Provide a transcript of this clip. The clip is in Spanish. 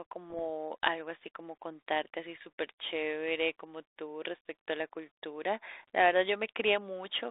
como algo así como contarte así súper chévere como tú respecto a la cultura. La verdad yo me crié mucho